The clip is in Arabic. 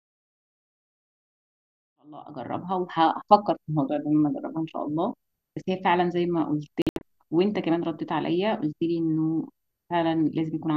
فكرة حلوة وفكرة عظيمة وأحب إن شاء الله أجربها وهفكر في الموضوع ده لما أجربها إن شاء الله بس هي فعلا زي ما قلت لك وأنت كمان رديت عليا قلت لي إنه فعلا لازم يكون